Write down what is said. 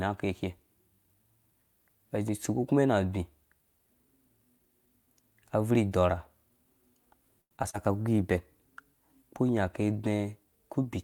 na ke kei ba zi tsuku kumɛn abi abuur dɔrha a saka guibɛn kpunyake dɛɛ ku